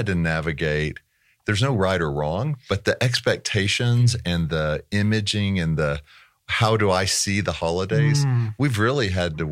to navigate, there's no right or wrong, but the expectations and the imaging and the how do I see the holidays? Mm. We've really had to